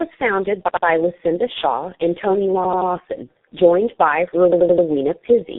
was founded by Lucinda Shaw and Toni Lawson, joined by Rowena Pizzey.